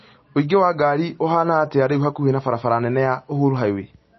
ũingĩ wa ngari ũhaana atĩa rĩu hakuhĩ na barabara nene ya uhuru highway